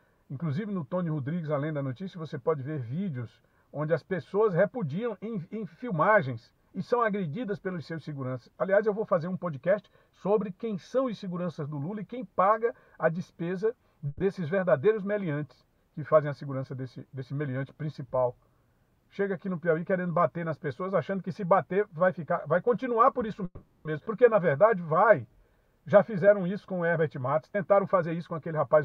Inclusive no Tony Rodrigues, além da notícia, você pode ver vídeos onde as pessoas repudiam em, em filmagens e são agredidas pelos seus seguranças. Aliás, eu vou fazer um podcast sobre quem são os seguranças do Lula e quem paga a despesa desses verdadeiros meliantes que fazem a segurança desse, desse meliante principal. Chega aqui no Piauí querendo bater nas pessoas, achando que se bater vai ficar, vai continuar por isso mesmo. Porque na verdade vai. Já fizeram isso com o Herbert Matos, tentaram fazer isso com aquele rapaz,